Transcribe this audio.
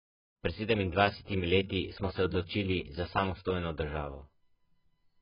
Pred sedemindvajsetimi leti smo se odločili za samostojno državo.